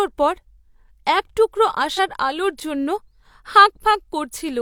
পর এক টুকরো আশার আলোর জন্য হাঁকপাঁক করছিল।